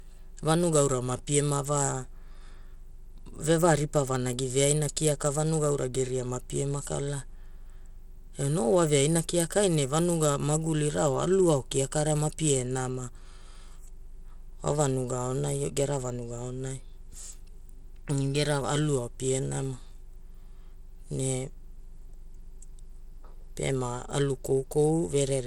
Vanuga aura mapie ma va veva ripa vanagi veaina kiaka vanuga aura geria mapie ma kala. Ne no wa veaina kiakai ne vanuga magulira o alu ao kiakara mapie nama gera vanuga aonai. Alu ao pie nama ne pe ma alu koukou vererai.